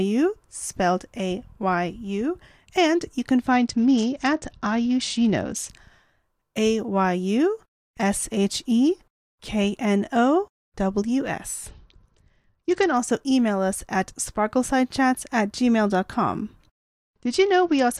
Ayu, spelled A Y U, and you can find me at AyuSheKnows, A Y U S H E K N O W S. You can also email us at sparklesidechats at gmail.com. Did you know we also